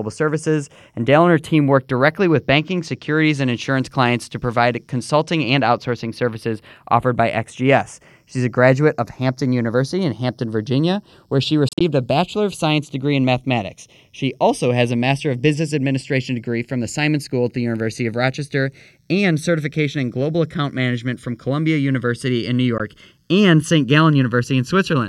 Services, and Dale and her team work directly with banking, securities, and insurance clients to provide consulting and outsourcing services offered by XGS. She's a graduate of Hampton University in Hampton, Virginia, where she received a Bachelor of Science degree in mathematics. She also has a Master of Business Administration degree from the Simon School at the University of Rochester and certification in global account management from Columbia University in New York and St. Gallen University in Switzerland.